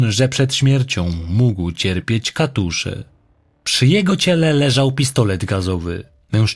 że przed śmiercią mógł cierpieć katusze. Przy jego ciele leżał pistolet gazowy.